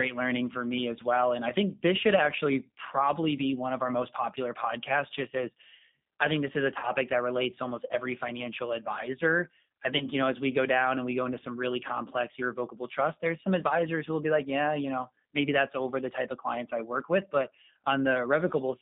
great learning for me as well. And I think this should actually probably be one of our most popular podcasts, just as I think this is a topic that relates almost every financial advisor. I think, you know, as we go down and we go into some really complex irrevocable trust, there's some advisors who will be like, yeah, you know, maybe that's over the type of clients I work with. But on the irrevocable